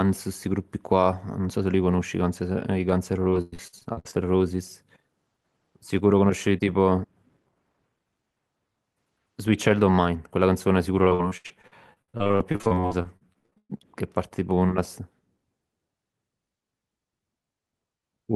Guns, questi gruppi qua. Non so se li conosci, i Guns, i Guns N' Roses, Axl Roses. Sicuro conosci tipo Sweet Child O' Mine, quella canzone sicuro la conosci. La loro più famosa, che parte tipo con una... s-